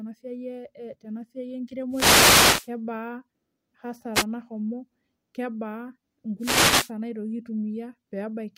tenasiai e , tenasiai enkiremore , kebaa hasara nahomo , kebaa nkulie masaa naitoki aitumia , pebaiki